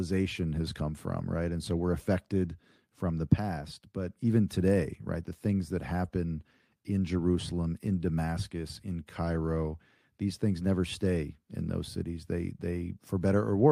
civilization has come from right and so we're affected from the past but even today right the things that happen in Jerusalem in Damascus in Cairo these things never stay in those cities they they for better or